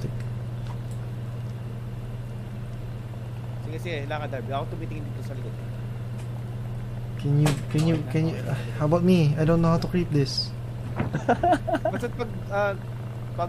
stick? Sige, lakad Darby. Ako tumitingin dito sa likod. Can you, can you, can you, uh, how about me? I don't know how to creep this. Basta't pag, uh, pag